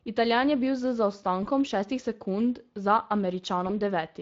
Italijan je bil z zaostankom šestih sekund za Američanom deveti.